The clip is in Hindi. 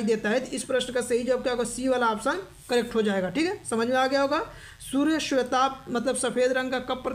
देता है तो इस प्रश्न का सही जवाब क्या होगा सी वाला ऑप्शन करेक्ट हो जाएगा ठीक है समझ में आ गया होगा सूर्य श्वेताप मतलब सफ़ेद रंग का कब